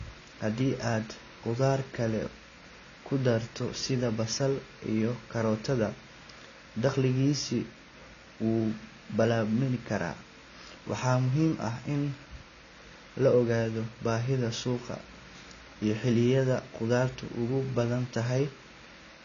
Haddii aad khudaar kale ku darto sida basal iyo karootada, dakhligaasi wuu labanlaabmi karaa. Waxaa muhiim ah in la ogaado baahida suuqa iyo xilliyada khudaartu ugu badan tahay.